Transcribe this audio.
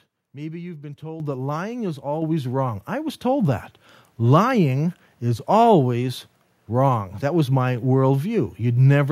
Maybe you've been told that lying is always wrong. I was told that. Lying is always wrong. That was my worldview. You'd never